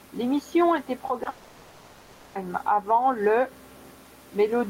L'émission était programmée avant le ', mais